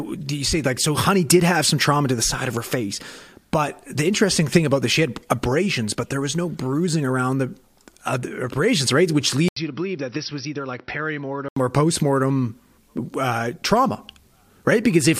do you see? like so honey did have some trauma to the side of her face but the interesting thing about this she had abrasions but there was no bruising around the, uh, the abrasions right which leads you to believe that this was either like perimortem or postmortem uh, trauma right because if